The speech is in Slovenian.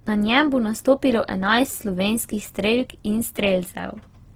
Na njem bo nastopilo enajst slovenskih strelk in strelcev.